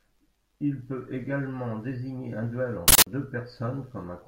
Il peut également désigner un duel entre deux personnes, comme un